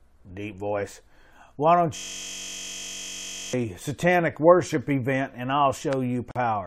deep voice, why don't a satanic worship event and I'll show you power?